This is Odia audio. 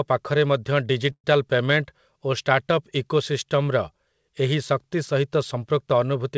ପାଖରେ ମଧ୍ୟ ଡିଜିଟାଲ୍ ପେମେଣ୍ଟ୍ ଓ ଷ୍ଟାର୍ଟ ଅପ୍ ଇକୋସିଷ୍ଟମ୍‌ର ଏହି ଶକ୍ତି ସହିତ ସଂପୃକ୍ତ ଅନୁଭୂତି